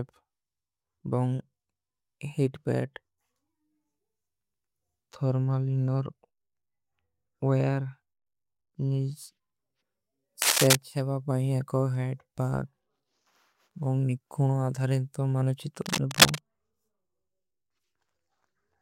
ବଂଗ। ହିଟ ବୈଟ। ଥର୍ମାଲିନର ଓଯାର ନୀଜ ସେଖ ହୈ ବାଇଂ ଏକୋ ହୈଟ ପାଡ। ବଂଗ ନିକ୍କୋନୋଂ ଆଧାରେଂତୋଂ ମାନଚୀତୋଂ ବଂଗ